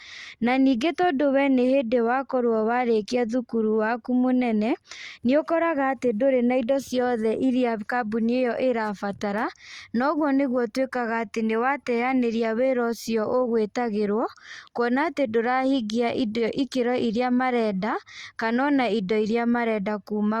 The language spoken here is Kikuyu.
na ningĩ tondũ we nĩhĩndĩ wakorwo warĩkia thukuru waku mũnene, nĩũkoraga atĩ ndũrĩ na indo ciothe iria kambũni ĩyo ĩrabatara, na ũguo nĩguo ũtuĩkaga atĩ nĩwateanĩria wĩra ũcio ũgwwĩtagĩrwo, kuona atĩ ndurahingia indo ikĩro iria marenda, kana ona indo iria marenda kuma